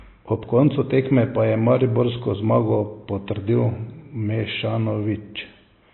Ob koncu tekme pa je mariborsko zmago potrdil Mešanović.